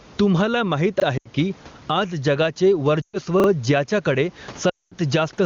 तुम्हाला माहीत आहे की, आज जगाचे वर्चस्व ज्याच्याकडे सर्वात जास्त